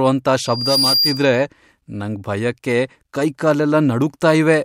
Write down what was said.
ಅಂತ ಶಬ್ದ ಮಾಡ್ತಿದ್ರೆ ನಂಗ್ ಭಯಕ್ಕೆ ಕೈಕಾಲೆಲ್ಲ ನಡುಗ್ತಾ ಇವೆ.